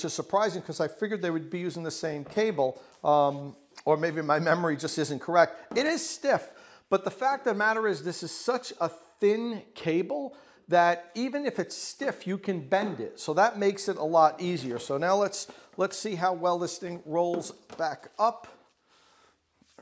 is surprising because I figured they would be using the same cable, um, or maybe my memory just isn't correct. It is stiff, but the fact of the matter is this is such a thin cable that even if it's stiff, you can bend it. So that makes it a lot easier. So now let's, let's see how well this thing rolls back up. All